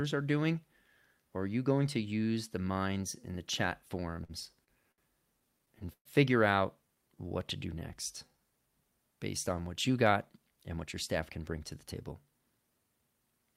are doing? Or are you going to use the minds in the chat forums and figure out what to do next based on what you got and what your staff can bring to the table.